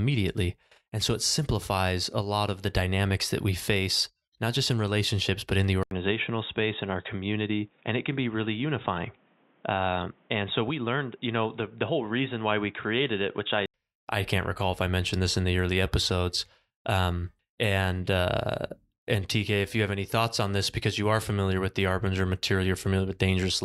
immediately. And so it simplifies a lot of the dynamics that we face not just in relationships, but in the organizational space, in our community. And it can be really unifying. Um, and so we learned, you know, the, the whole reason why we created it, which I, I can't recall if I mentioned this in the early episodes. Um, and, uh, and TK, if you have any thoughts on this, because you are familiar with the Arbinger material, you're familiar with Dangerous